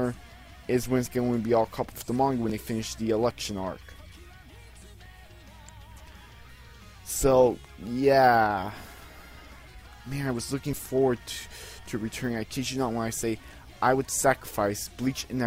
is when it's going to be all coupled with the manga when they finish the election arc. So, yeah. Man, I was looking forward to, to returning. I kid you not when I say I would sacrifice Bleach and